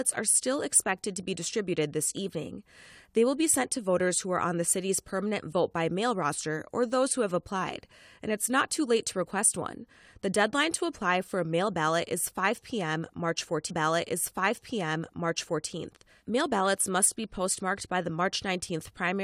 are still expected to be distributed this evening. They will be sent to voters who are on the city's permanent vote by mail roster or those who have applied, and it's not too late to request one. The deadline to apply for a mail ballot is 5 p.m. March 14th. Mail ballots must be postmarked by the March 19th primary